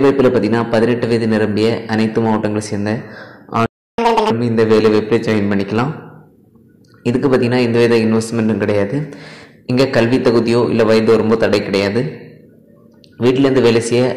பதினெட்டு வயது நிரம்பிய அனைத்து சேர்ந்த ஆண்களும் பெண்களும் இந்த வேலை வாய்ப்பை ஜாயின் பண்ணிக்கலாம் இதுக்கு பார்த்திங்கன்னா எந்தவித இன்வெஸ்ட்மெண்ட்டும் கிடையாது இங்கே கல்வி தகுதியோ இல்லை வயது வரும்போ தடை கிடையாது வீட்டிலேருந்து வேலை செய்ய